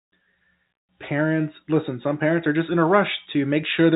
parents listen some parents are just in a rush to make sure their